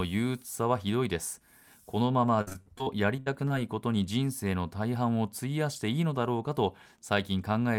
憂鬱さはひどいです。このままずっとやりたくないことに人生の大半を費やしていいのだろうかと最近考え